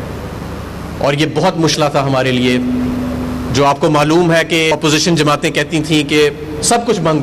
और ये बहुत मुश्किल फ़ैसला था हमारे लिए जो आपको मालूम है कि अपोजिशन जमातें कहती थी कि सब कुछ बंद